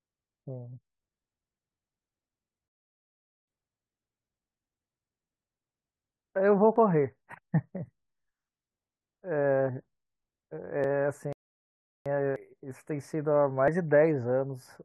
uhum. Eu vou correr. É, assim, é, isso tem sido há mais de 10 anos,